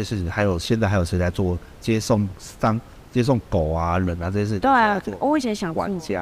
事情，还有现在还有谁在做接送商、接送狗啊、人啊这些事情？对啊，我以前想管家，